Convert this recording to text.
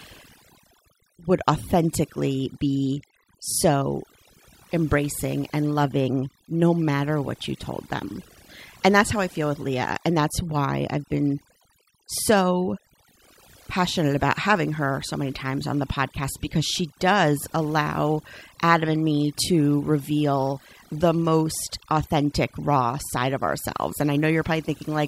would authentically be so embracing and loving no matter what you told them. And that's how I feel with Leah. And that's why I've been so passionate about having her so many times on the podcast because she does allow Adam and me to reveal the most authentic, raw side of ourselves. And I know you're probably thinking, like,